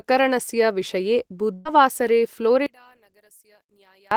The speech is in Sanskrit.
प्रकरणस्य विषये बुधवासरे फ़्लोरिडा नगरस्य न्यायालये